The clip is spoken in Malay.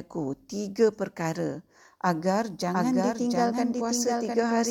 kepadaku tiga perkara agar jangan ditinggalkan puasa tiga hari